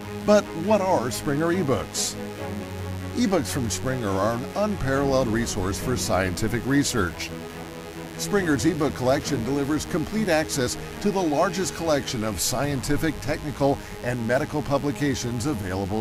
But what are Springer eBooks? Ebooks from Springer are an unparalleled resource for scientific research. Springer's ebook collection delivers complete access to the largest collection of scientific, technical, and medical publications available